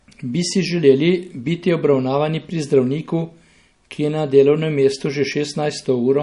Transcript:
Bi si želeli biti obravnavani pri zdravniku, ki je na delovnem mestu že šestnajsto uro?